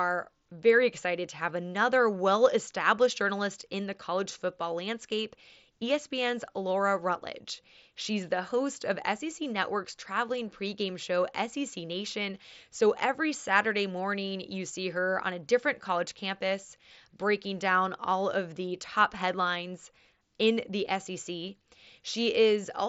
are very excited to have another well established journalist in the college football landscape. ESPN's Laura Rutledge. She's the host of SEC Network's traveling pregame show, SEC Nation. So every Saturday morning, you see her on a different college campus breaking down all of the top headlines in the SEC. She is